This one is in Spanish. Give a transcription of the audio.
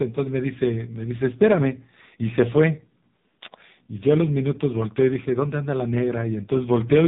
Entonces me dice, me dice, espérame. Y se fue. Y yo a los minutos volteo y dije, ¿dónde anda la negra? Y entonces volteo